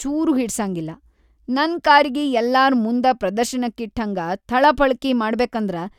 ಚೂರೂ ಹಿಡಸಂಗಿಲ್ಲಾ. ನನ್‌ ಕಾರಿಗಿ ಯಲ್ಲಾರ್‌ ಮುಂದ ಪ್ರದರ್ಶನಕ್ಕಿಟ್ಹಂಗ ಥಳಕಪಳಕಿ ಮಾಡ್ಬೇಕಂದ್ರ